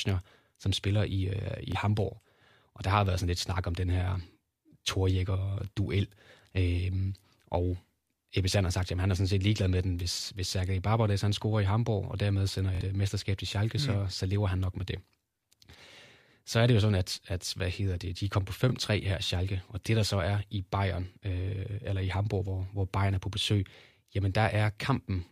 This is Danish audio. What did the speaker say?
som spiller i, uh, i Hamburg. Og der har været sådan lidt snak om den her torjæger-duel. Øhm, og Ebbe har sagt, at han er sådan set ligeglad med den, hvis, hvis Sergej Barbares han scorer i Hamburg, og dermed sender et øh, mesterskab til Schalke, mm. så, så lever han nok med det. Så er det jo sådan, at, at hvad hedder det, de kom på 5-3 her Schalke, og det der så er i Bayern, øh, eller i Hamburg, hvor, hvor Bayern er på besøg, jamen der er kampen